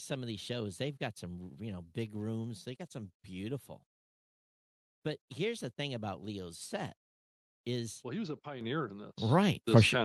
some of these shows; they've got some, you know, big rooms. They got some beautiful. But here's the thing about Leo's set: is well, he was a pioneer in this, right? This for kind